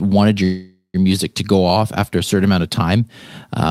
wanted your music to go off after a certain amount of time uh,